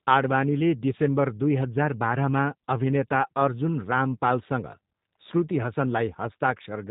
आडवानीले December दुई हजार बाह्रमा अभिनेता अर्जुन रामपालसँग श्रुति हसनलाई हस्ताक्षर